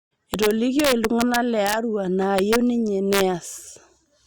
Etolikio ltung'ana le Arua naayieu ninye nees